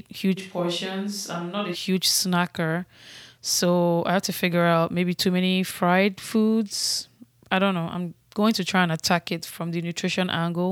huge portions. I'm not a huge snacker. So I have to figure out maybe too many fried foods. I don't know. I'm going to try and attack it from the nutrition angle